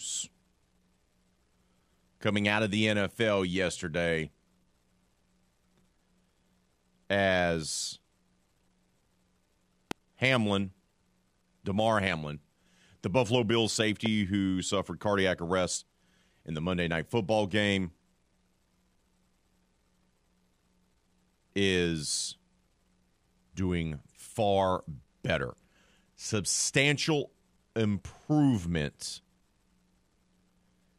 coming out of the NFL yesterday as Hamlin, Damar Hamlin, the Buffalo Bills safety who suffered cardiac arrest in the Monday night football game, is doing far better substantial improvement